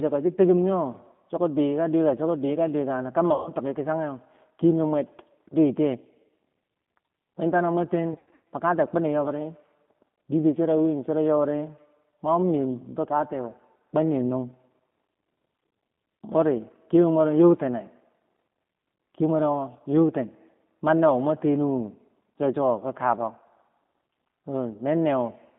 Itiginno ka tekka cheko cho tekum yo, chiki dowii ka doka kambau tiki kichange kemer, muwer diti chonwin choro yobdi mur miyem bikate nongi kemer muwero yokter, nenneu